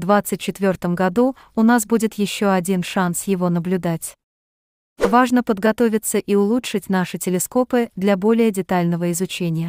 2024 году у нас будет еще один шанс его наблюдать. Важно подготовиться и улучшить наши телескопы для более детального изучения.